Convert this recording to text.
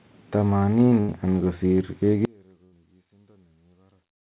tamanini and kosiir kegere ko nyigisindo nemii baraak.